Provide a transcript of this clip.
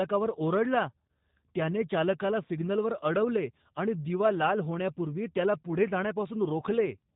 चालकावर ओरडला, त्याने चालकाला सिग्नलवर अडवले आणि दिवा लाल होण्यापूर्वी त्याला पुढे जाण्यापासून रोखले.